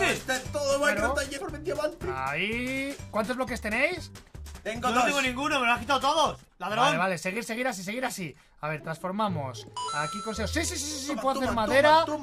está todo Minecraft está lleno transformar en diamante. Ahí. ¿Cuántos bloques tenéis? Tengo no, No tengo ninguno, me lo han quitado todos. Ladrón. Vale, vale, seguir, seguir así, seguir así. A ver, transformamos. Aquí consejo. Sí, sí, sí, sí, puedo hacer madera.